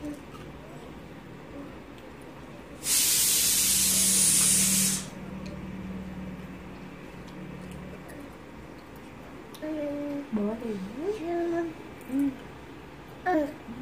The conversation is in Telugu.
కావాలా